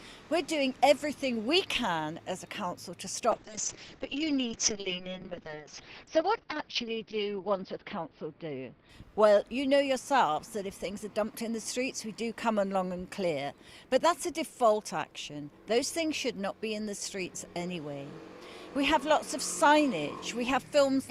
We're doing everything we can as a council to stop this, but you need to lean in with us. So what actually do Wandsworth Council do? Well, you know yourselves that if things are dumped in the streets, we do come along and clear. But that's a default action. Those things should not be in the streets anyway. We have lots of signage. We have films